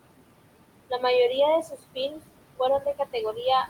La mayoría de sus films fueron de categoría